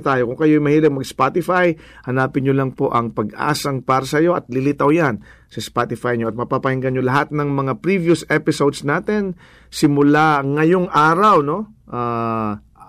tayo. Kung kayo mahilig mag-Spotify, hanapin nyo lang po ang pag-asang para sa iyo at lilitaw yan sa Spotify nyo at mapapakinggan nyo lahat ng mga previous episodes natin simula ngayong araw, no? Uh,